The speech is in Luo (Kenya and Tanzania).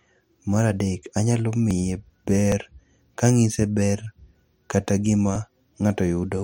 Mar adek, anyalo miye ber kang'ise ber kata gima ng'ato yudo